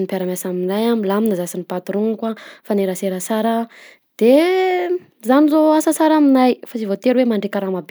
ny mpiara miasa aminahy a milamina zah sy ny patron-ako mifanerasera sara de zany zao asa sara aminahy fa sy voatery hoe mandray karama